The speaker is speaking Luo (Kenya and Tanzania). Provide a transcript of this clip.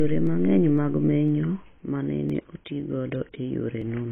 Yore mang'eny mag menyo ma nene oti godo e yore nonro